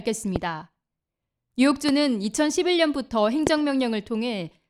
밝혔습니다. 뉴욕주는 2011년부터 행정명령을 통해